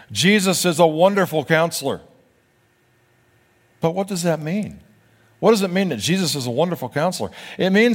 Jesus is a wonderful counselor. But what does that mean? What does it mean that Jesus is a wonderful counselor? It means